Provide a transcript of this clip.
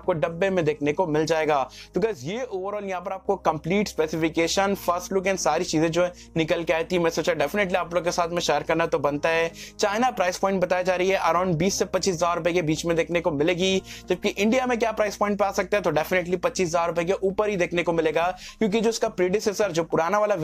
आपको डब्बे में देखने को मिल जाएगा तो गैस ये ओवरऑल यहाँ पर आपको complete specification first look and सारी चीजें जो है निकल के आई थी मैं सोचा डेफिनेटली आप लोग के साथ में शेयर करना तो बनता है चाइना प्राइस पॉइंट बताया जा रही है अराउंड बीस से पच्चीस हजार रुपए के बीच में देखने को मिलेगी जबकि इंडिया में क्या प्राइस पॉइंट पे आ सकते हैं तो डेफिनेटली पच्चीस हजार रुपए के ऊपर ही देखने को मिलेगा क्योंकि जो इसका प्रीडिसेसर जो पुराना वाला